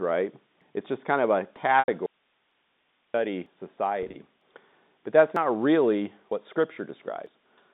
right? It's just kind of a category study society. But that's not really what Scripture describes.